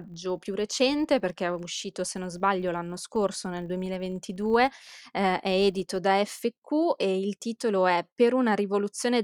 saggio più recente perché è uscito, se non sbaglio, l'anno scorso, nel 2022, eh, è edito da FQ e il titolo è Per una rivoluzione